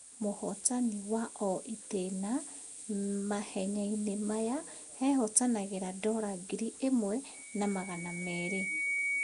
Mũhotani wa o ĩtĩna mahenyainĩ maya ehotanagĩra dora ngiri ĩmwe na magana merĩ.